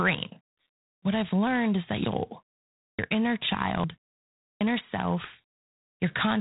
brain. What I've learned is that your soul, your inner child, inner self, your